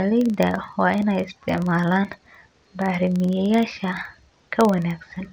Beeralayda waa inay isticmaalaan bacrimiyeyaasha ka wanaagsan.